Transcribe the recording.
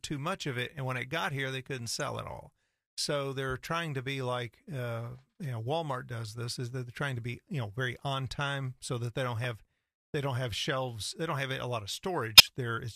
too much of it, and when it got here, they couldn't sell it all. So they're trying to be like uh, you know Walmart does this is that they're trying to be you know very on time so that they don't have they don't have shelves they don't have a lot of storage there it's